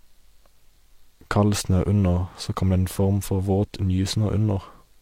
Kald snø under , så kom det en form for våt nysnø under.